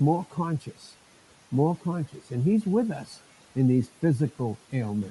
more conscious, more conscious. And He's with us in these physical ailments